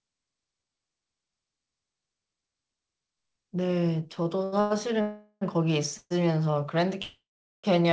네. 저도 사실은 거기 있으면서 그랜드 캐니언이